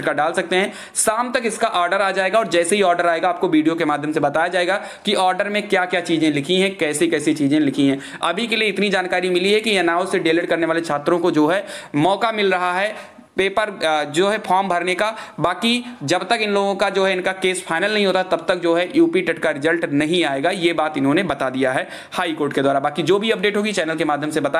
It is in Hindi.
का डाल सकते हैं शाम तक इसका ऑर्डर आ जाएगा और जैसे ही ऑर्डर आएगा आपको वीडियो के माध्यम से बताया जाएगा कि ऑर्डर में क्या क्या चीजें लिखी हैं कैसी कैसी चीजें लिखी हैं अभी के लिए इतनी जानकारी मिली है कि एनआईओ से डीएलएड करने वाले छात्रों को जो है मौका मिल रहा है पेपर जो है फॉर्म भरने का बाकी जब तक इन लोगों का जो है इनका केस फाइनल नहीं होता तब तक जो है यूपी टेट का रिजल्ट नहीं आएगा ये बात इन्होंने बता दिया है हाई कोर्ट के द्वारा बाकी जो भी अपडेट होगी चैनल के माध्यम से